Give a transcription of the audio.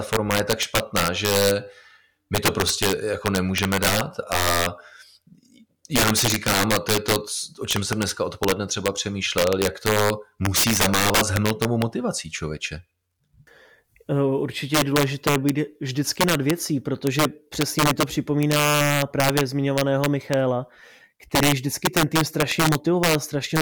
forma je tak špatná, že my to prostě jako nemůžeme dát a jenom si říkám, a to je to, o čem jsem dneska odpoledne třeba přemýšlel, jak to musí zamávat s hmotnou motivací člověče. Eh, určitě je důležité být vždycky nad věcí, protože přesně mi to připomíná právě zmiňovaného Michaela, který vždycky ten tým strašně motivoval, strašně ho